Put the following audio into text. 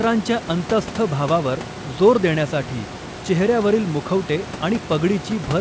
पात्रांच्या अंतस्थ भावावर जोर देण्यासाठी चेहऱ्यावरील मुखवटे आणि पगडीची भर